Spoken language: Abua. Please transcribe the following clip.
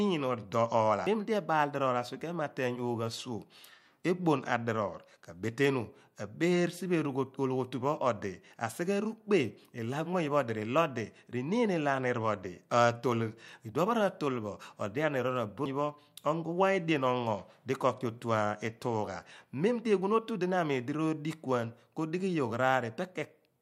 oniin odoor oolha memdi ebaal diroor a/sokeeyn ma teeny oogh asuurgh ebon a/diroor ka/betenu a beir siphe eruugh ologhotuphe odi asoon r'uugbe ilo amuuny pho odi r'loor odi bele r'loor aniir pho odi amiteoghom aatooloogh iduopho ratool bo odi aniir pho rabuur pho owa edien engo di koor ki otuituugha mem dieghu un otu di na amiin mi roodijuan kodi ghi yough raar ipekeghuun